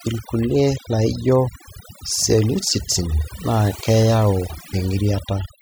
ilkulie laijio, cellulitis, na keyawua engitirata.